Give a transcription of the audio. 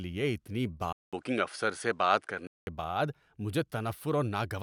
لیے اتنی بار بکنگ افسر سے بات کرنے کے بعد مجھے تنفر اور ناگواری